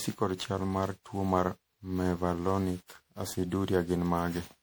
kod chal mar tuo mar Mevalonic aciduria gin mage?